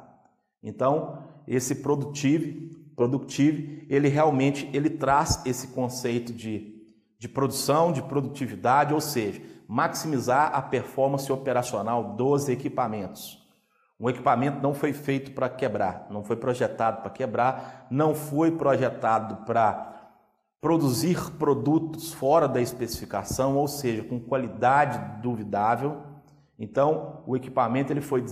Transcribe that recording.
Então, esse produtive, productive, ele realmente ele traz esse conceito de, de produção, de produtividade, ou seja, maximizar a performance operacional dos equipamentos. Um equipamento não foi feito para quebrar, não foi projetado para quebrar, não foi projetado para produzir produtos fora da especificação, ou seja, com qualidade duvidável. Então, o equipamento ele foi